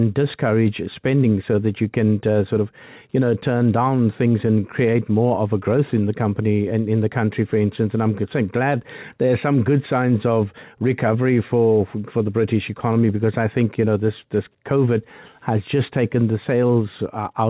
discourage spending so that you can uh, sort of, you know, turn down things and create more of a growth in the company and in the country, for instance. And I'm glad there are some good signs of recovery for, for the British economy because I think, you know, this, this COVID has just taken the sales uh, out